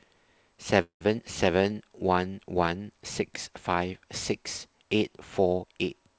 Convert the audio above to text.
seven seven one one six five six eight four eight